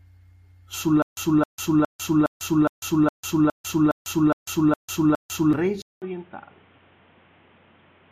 Sulla Grecia orientale.